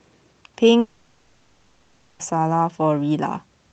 Pink Masala for Rella